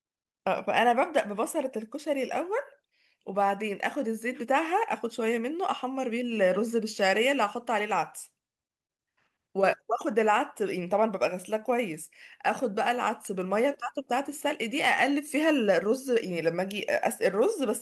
آه، فانا ببدا ببصله الكشري الاول وبعدين اخد الزيت بتاعها اخد شويه منه احمر بيه الرز بالشعريه اللي هحط عليه العدس و- واخد العدس يعني طبعا ببقى غسلاه كويس اخد بقى العدس بالميه بتاعته بتاعه السلق دي اقلب فيها الرز يعني لما اجي اسقي الرز بس